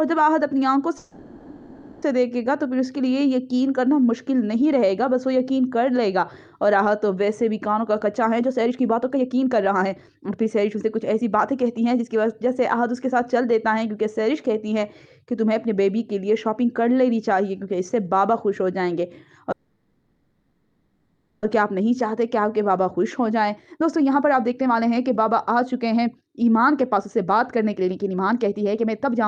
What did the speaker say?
جب آہد اپنی آنکھوں سے دیکھے گا تو پھر اس کے لیے یقین کرنا مشکل نہیں رہے گا بس وہ یقین کر لے گا اور آہد تو ویسے بھی کانوں کا کچا ہے جو سیرش کی باتوں کا یقین کر رہا ہے پھر سیرش ان سے کچھ ایسی باتیں کہتی ہیں جس کی وجہ جیسے احد اس کے ساتھ چل دیتا ہے کیونکہ سیرش کہتی ہے کہ تمہیں اپنے بیبی کے لیے شاپنگ کر لینی چاہیے کیونکہ اس سے بابا خوش ہو جائیں گے اور کیا آپ نہیں چاہتے کہ آپ کے بابا خوش ہو جائیں دوستو یہاں پر آپ دیکھنے والے ہیں کہ بابا آ چکے ہیں ایمان کے پاس اس سے بات کرنے کے لیے لیکن ایمان کہتی ہے کہ میں تب